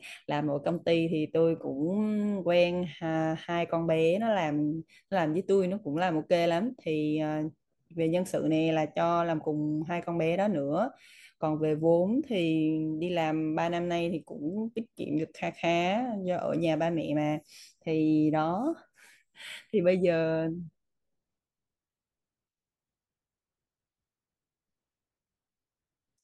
làm ở công ty thì tôi cũng quen ha- hai con bé nó làm nó làm với tôi nó cũng làm ok lắm thì à, về nhân sự này là cho làm cùng hai con bé đó nữa còn về vốn thì đi làm 3 năm nay thì cũng tiết kiệm được kha khá do ở nhà ba mẹ mà thì đó thì bây giờ